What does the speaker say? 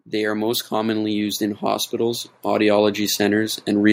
They are most commonly used in hospitals, audiology centers and